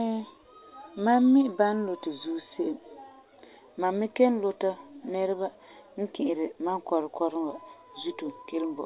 Ɛɛ, mam mi ban luti zuo se'em. Mam me kelum luta nɛreba n ki'iri mam kɔrum kɔrum wa zuto